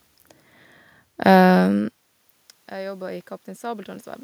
Jeg jobbet i Kaptein Sabeltanns verden.